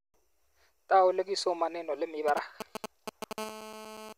Tau olekisomane olemi barak